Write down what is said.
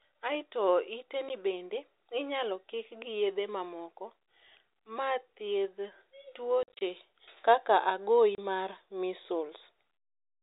. Aeto ite ni bende inyalo kik gi yedhe mamoko ma thiedh tuoche kaka agoyi mar measles.